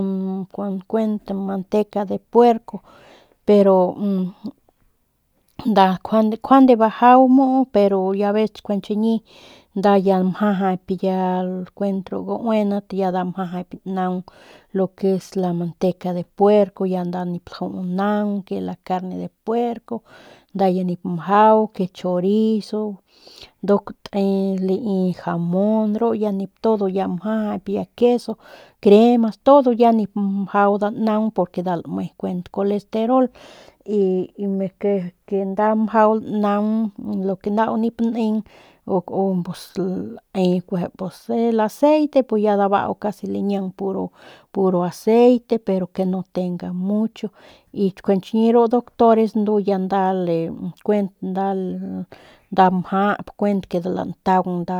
kuent manteca de puerco pero nda kjuende bajau mu u pero ya vez njuande chiñi nda ya mjajap kuent ru gaundat nda ya mjajap naung lo que es la manteca de puerco, ya nda nip lajuu naung y la carne de puerco nda ya nip mjau que chorizo nduk te lai jamon ru ya todo mjajap ya el queso crema pues todo ya nip mjau nda naung porque nda lame kuent colesterol y nik nda mjau naung el que nau nip neng pues u lae pus el aceite pus ya dabau kueje ya ndaja lañaung puro aceite pero que no tenga mucho y juande chiñi ru doctores ndu ya nda kuent nda mjap kuent nda lantaung